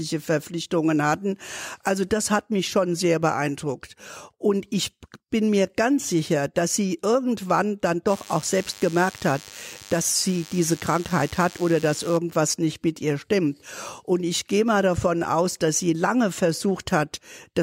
Verpflichtungen hatten. Also das hat mich schon sehr beeindruckt. Und ich bin mir ganz sicher, dass sie irgendwann dann doch auch selbst gemerkt hat, dass sie diese Krankheit hat oder dass irgendwas nicht mit ihr stimmt. Und ich gehe mal davon aus, dass sie lange versucht hat,